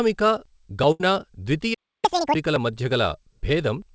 గౌణ ద్వితీయ శ్రేణి కోరికల మధ్యగల భేదం